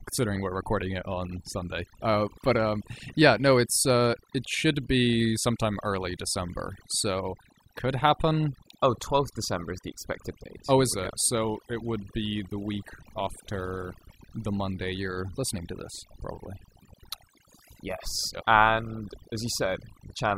considering we're recording it on Sunday. Uh, but um, yeah, no, it's uh, it should be sometime early December. So could happen. Oh, 12th December is the expected date. Oh, is it? Go. So it would be the week after the Monday you're listening to this, probably. Yes. Yeah. And as you said, the